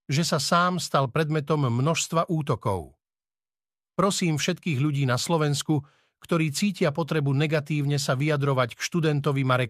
že sa sám stal predmetom množstva útokov. Prosím všetkých ľudí na Slovensku, ktorí cítia potrebu negatívne sa vyjadrovať k študentovi Marekovi